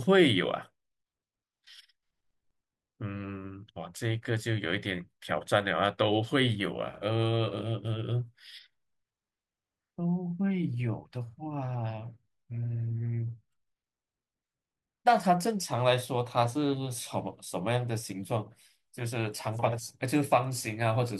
会有啊。嗯，哇，这个就有一点挑战了啊，都会有啊，呃呃呃呃，都会有的话，嗯，那它正常来说，它是什么什么样的形状？就是长方形，呃就是方形啊，或者